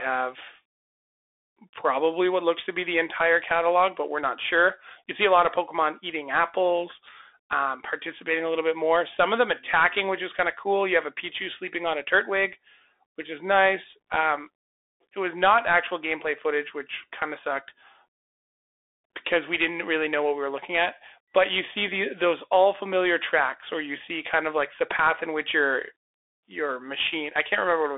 have probably what looks to be the entire catalog, but we're not sure. You see a lot of Pokemon eating apples, um, participating a little bit more. Some of them attacking, which is kind of cool. You have a Pichu sleeping on a Turtwig, which is nice. Um, it was not actual gameplay footage, which kind of sucked because we didn't really know what we were looking at. But you see the those all familiar tracks, or you see kind of like the path in which your your machine I can't remember what it